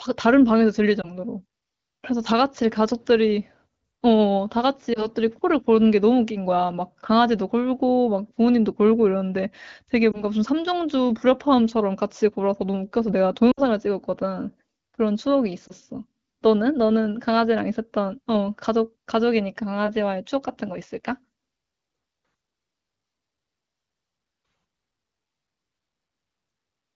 바- 다른 방에서 들릴 정도로. 그래서 다 같이 가족들이 어, 다 같이 가족들이 코를 고르는 게 너무 웃긴 거야. 막 강아지도 골고, 막 부모님도 골고 이러는데 되게 뭔가 무슨 삼중주 불협화음처럼 같이 골아서 너무 웃겨서 내가 동영상을 찍었거든. 그런 추억이 있었어. 너는? 너는 강아지랑 있었던, 어, 가족, 가족이니까 강아지와의 추억 같은 거 있을까?